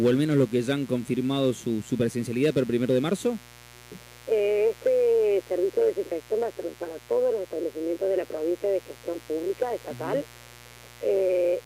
o al menos los que ya han confirmado su, presencialidad para el primero de marzo. Eh, este servicio de desinfección va a ser para todos los establecimientos de la provincia de gestión pública estatal eh,